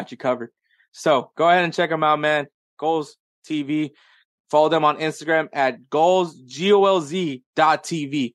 you covered. So go ahead and check them out, man. Golz TV. Follow them on Instagram at Golz, G-O-L-Z dot TV.